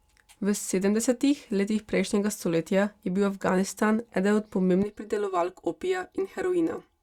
V sedemdesetih letih prejšnjega stoletja je bil Afganistan eden od pomembnih pridelovalk opija in heroina.